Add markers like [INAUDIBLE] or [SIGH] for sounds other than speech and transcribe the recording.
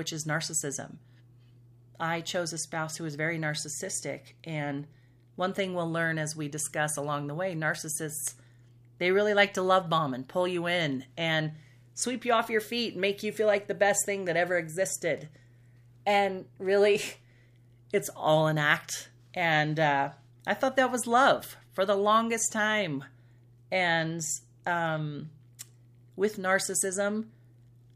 which is narcissism. I chose a spouse who was very narcissistic. And one thing we'll learn as we discuss along the way narcissists they really like to love bomb and pull you in and sweep you off your feet and make you feel like the best thing that ever existed. And really, [LAUGHS] it's all an act. And uh, I thought that was love for the longest time. And um, with narcissism,